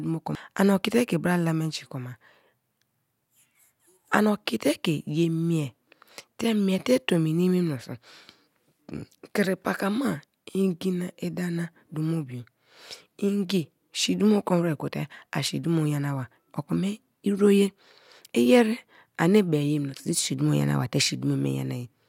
dumo konma ani oki te ke ye mie temie te tomi ninii minso kri pu kama ngi na dumo bii ngi si dumo kon wer gote asi dumo nyana ba o kome iroye, iyer ani bee minso i si dumo me nyam ba te si dumo be nyana ye,